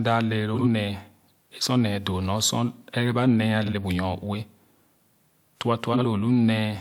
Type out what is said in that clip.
mda alɛɛ loo nee e sor nee doo nu sor ɛgere ba nee ale bu nyoue tua fua loo. Lu nee